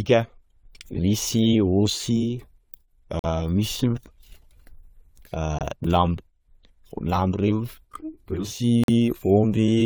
misy osy, ah misy ah lambo lambo reo, misy omby,